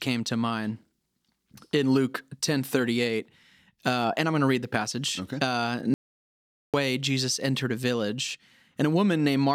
came to mind in Luke ten thirty eight. Uh, and I'm going to read the passage. Okay. Uh, now, way, Jesus entered a village, and a woman named